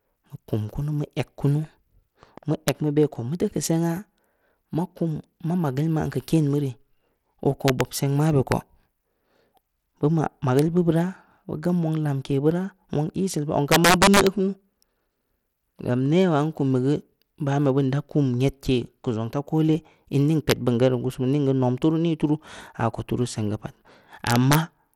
Mu kum kunu, mu eg kunu, mu egg mu beyi ko, mu teu keu sengha ma kum, ma mageul mu man keu ken ri mu rii, ooko o bob seng mabe ko. Bu ma mageul bu beura, bu gam wong lamke beura, wong iisel be beura, zong kambeud bu neu kunu. Gam newaa nkummeu geu, banbe bun da kuum nyedke keu zong ta koole, iin ning ped bun ga rii ngussuma, ning geu nom turu, nii turu, aako turu seng geu pat, ammaa,